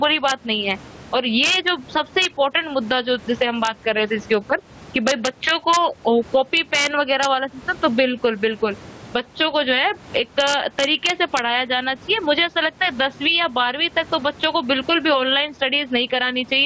बुरी बात नहीं है और ये जो सबसे इम्पोर्टेंट मुद्दा जो जिसे हम बात कर रहे थे इसके ऊपर कि भाई बच्चों को कॉपी पेन वगैरह वाला सिस्टम तो बिल्कुल बिल्कुल बच्चों को जो है एक अ, तरीके से पढ़ाया जाना चाहिए मुझे ऐसा लगता है दसवीं या बारहवीं तक तो बच्चों को बिल्कुल भी ऑनलाइन स्टडीज नहीं करानी चाहिए